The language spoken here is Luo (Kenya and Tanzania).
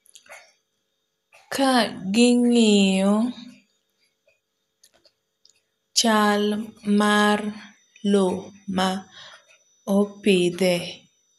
ka gingiyo chal mar loo maopidhe